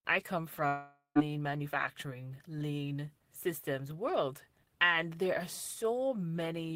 I come from lean manufacturing, lean systems world. And there are so many